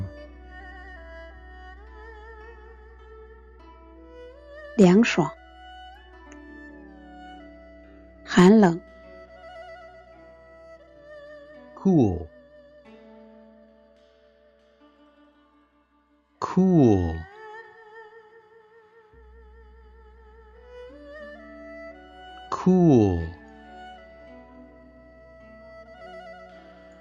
凉爽。寒冷，cool。cool. cool.